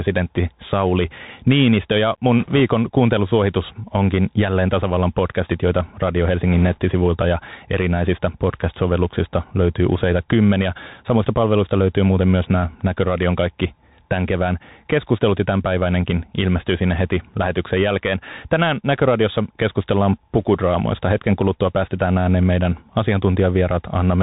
presidentti Sauli Niinistö ja mun viikon kuuntelusuohitus onkin jälleen tasavallan podcastit, joita Radio Helsingin nettisivuilta ja erinäisistä podcast-sovelluksista löytyy useita kymmeniä. Samoista palveluista löytyy muuten myös nämä Näköradion kaikki tämän kevään keskustelut ja tämänpäiväinenkin ilmestyy sinne heti lähetyksen jälkeen. Tänään Näköradiossa keskustellaan pukudraamoista. Hetken kuluttua päästetään ääneen meidän asiantuntijavierat Anna